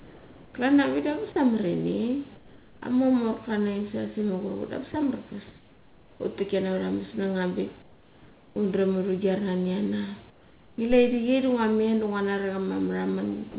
Klan avik da angabas ia amar ini, ama morka kana ngim sa mugurup ut da angabas ia mer vas. Utik kina ura musnang avang bik undram uri guer nani ana. Ngilu ia irechei da nguamet da ngua nai kama meraman,